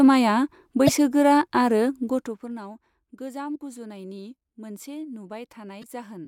आस्थमाया बैसोगोरा आरो गथ'फोरनाव गोजाम गुजुनायनि मोनसे नुबाय थानाय जाहोन।